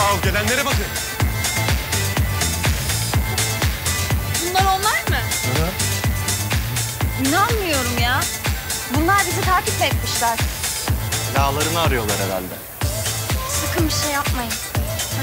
Wow, gelenlere bakın. Bunlar onlar mı? Hı hı. İnanmıyorum ya. Bunlar bizi takip etmişler. Belalarını arıyorlar herhalde. Sakın bir şey yapmayın.